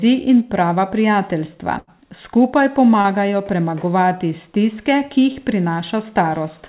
in prava prijateljstva, skupaj pomagajo premagovati stiske, ki jih prinaša starost.